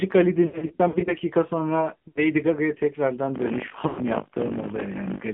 Ali dinledikten bir dakika sonra Lady Gaga'ya tekrardan dönüş falan yaptığım oluyor yani